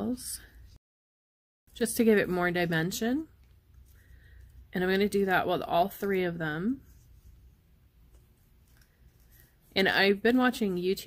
petals just to give it more dimension. And I'm going to do that with all three of them. And I've been watching YouTube